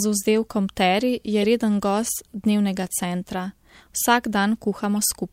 vzdevkom Teri je reden gost Dnevnega centra: 'Vsak dan kuhamo skupaj.